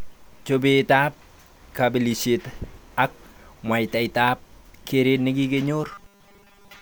Chobetab kabelishet ak mwwataitab keret nekokinyor